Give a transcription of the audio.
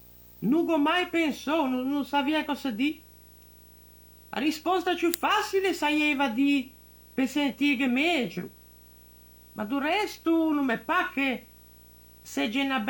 no gh'ò mai pensou, no saviæ cöse dî. A rispòsta ciù façile saieiva dî, pe sentîghe megio, ma do resto no me pâ ch'a segge unna